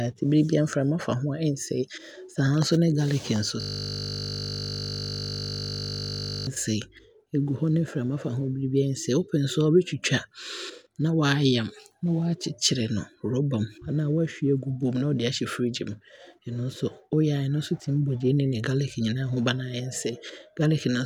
nti bere biaa mframa fa ho bere biaa ɔnsɛe, saa nso na ne garlic nso ɛnsɛe, ɛgu hɔ ne mframa fa ho bere biaa ɔnsɛe. Wopɛ nso a wobɛtwitwa ne waayam ne waakyekyere no wɔ rubber mu anaa waahwie aagu bowl mu ne wode aahyɛ fridge mu. Ɛno nso woyɛ a ɛno nso tumi bɔ gyeene ne garlic nyinaa ho bane a ɛnsɛe. Garlic naa